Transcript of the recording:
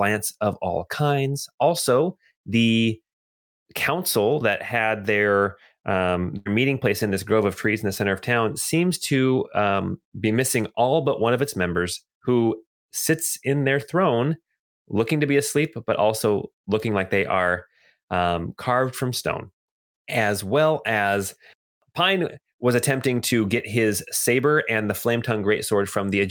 plants of all kinds. Also, the council that had their um, their meeting place in this grove of trees in the center of town seems to um, be missing all but one of its members, who sits in their throne, looking to be asleep, but also looking like they are um, carved from stone, as well as Pine was attempting to get his saber and the flame tongue greatsword from the